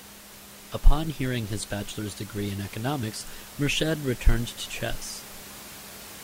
Upon earning his bachelor's degree in economics, Murshed returned to chess.